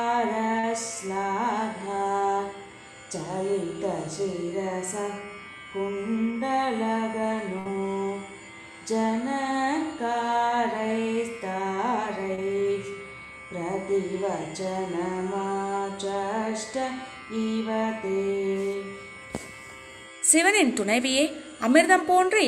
चलितशिरसा குண்டலகனோ जनकारैस्तारैः தாரை इव ते சிவனின் துணைவியே அமிர்தம் போன்ற